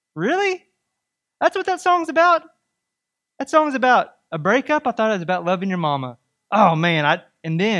really? That's what that song's about? That song is about a breakup. I thought it was about loving your mama. Oh man, I and